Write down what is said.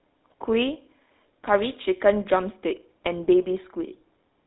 kuih curry chicken drumstick and baby squid